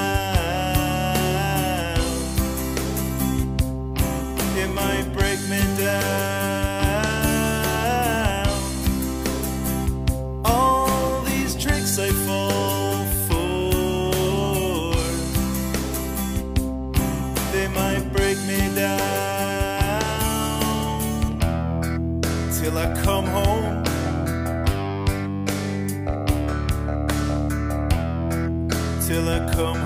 till I come